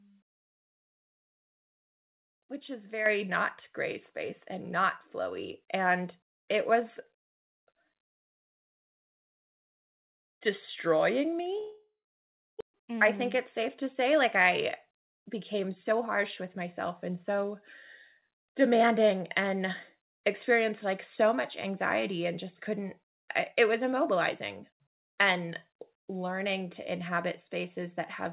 which is very not gray space and not flowy and it was destroying me. Mm. I think mm-hmm. it's safe to say. Like, I became so harsh with myself and so demanding and experienced like so much anxiety and just couldn't, it was immobilizing. And learning to inhabit spaces that have